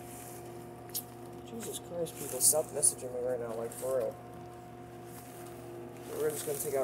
Jesus Christ, people, stop messaging me right now, like, for real. we're just gonna take out